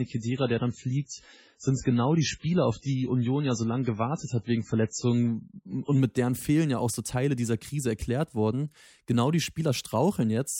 Kedira, der dann fliegt, sind es genau die Spieler, auf die Union ja so lange gewartet hat wegen Verletzungen und mit deren Fehlen ja auch so Teile dieser Krise erklärt worden. Genau die Spieler straucheln jetzt.